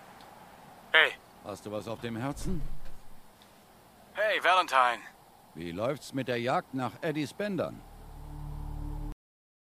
Hey. Hast du was auf dem Herzen? Hey, Valentine. Wie läuft's mit der Jagd nach Eddies Bändern?